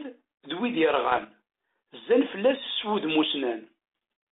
d wid irɣan, zzan fell-as s wudem usnan.